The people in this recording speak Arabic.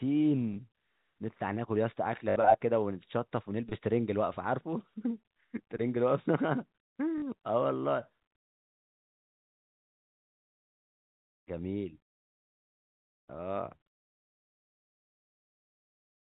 ميتين نطلع ناكل يا اسطى اكله بقى كده ونتشطف ونلبس ترنج الوقفه عارفه ترنج الوقفه اه والله جميل اه